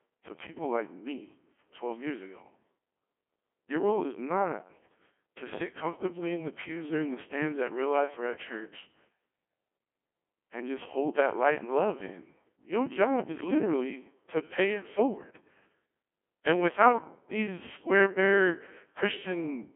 to people like me 12 years ago. Your role is not to sit comfortably in the pews or in the stands at real life or at church and just hold that light and love in. Your job is literally to pay it forward. And without these square bear Christian